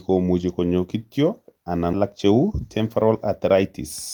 komuche konyo kityok anan alak cheu temporal arteritis